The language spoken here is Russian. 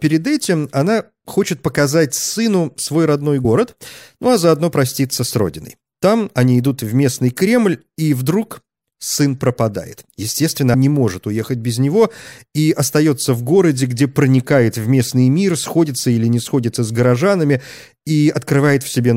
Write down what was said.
перед этим она хочет показать сыну свой родной город, ну а заодно проститься с родиной. Там они идут в местный Кремль, и вдруг сын пропадает. Естественно, не может уехать без него и остается в городе, где проникает в местный мир, сходится или не сходится с горожанами и открывает в себе